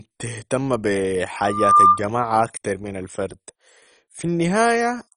تهتم بي حاجات الجماعة أكتر من الفرد، في النهاية